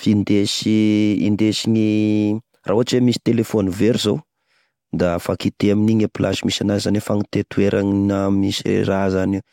findesy, indesigny raha ohatra hoe: misy telefôny very zao da afaka ite aminigny e place misy anazy zany, fagnite e toera na misy e raha zany io,